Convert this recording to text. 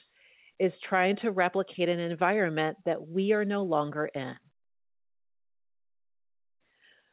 is trying to replicate an environment that we are no longer in.